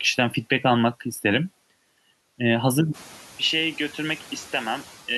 kişiden feedback almak isterim. Ee, hazır bir şey götürmek istemem.